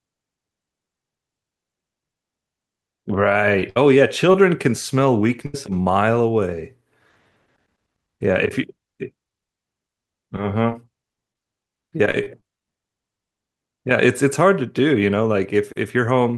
Right. Oh yeah, children can smell weakness a mile away. Yeah, if you Uh-huh. Yeah. Yeah, it's it's hard to do, you know, like if if you're home,